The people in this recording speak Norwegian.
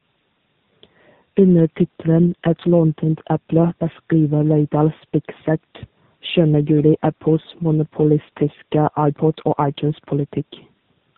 Under tittelen «Et råttent eple» beskriver Reidar Spigseth 7. juli Apples monopolistiske iPod- og iTunes-politikk.